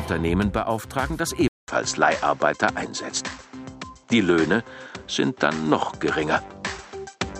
beauftragen, das ebenfalls Leiharbeiter einsetzt. Die Löhne sind dann noch geringer.